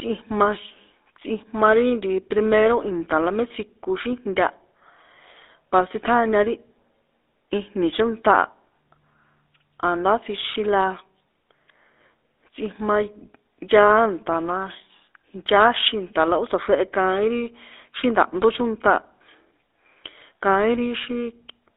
tsꞌijma jin tsꞌijma ti primero ìnta̱ namé tsjiko xíjnta para tsꞌiṭjáña ri ijni̱ chónṭä a, a̱ndá tsjixin la tsꞌijma yaá nṭa̱ yaáxín nta̱ na ó tsꞌaxrjehe ti xín nda̱hndó chónṭa, kaín ri xí